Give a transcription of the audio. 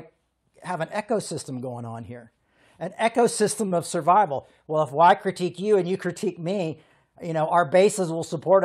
have an ecosystem going on here, an ecosystem of survival. Well, if I critique you and you critique me, you know, our bases will support